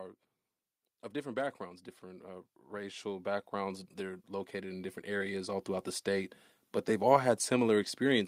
are of different backgrounds, different uh, racial backgrounds. They're located in different areas all throughout the state, but they've all had similar experiences